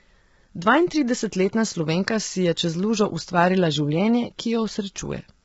Dvaintridesetletna Slovenka si je čez lužo ustvarila življenje, ki jo osrečuje.